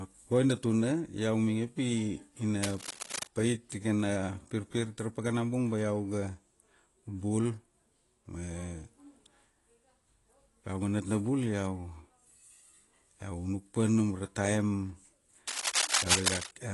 Boina tuna, iau mainge pi, ina pait tikana pirpir tara pakana bung ba iau ga, bul, ma iau ga natnabul iau, iau nuk pa nam ta taem, ba ave ga ki,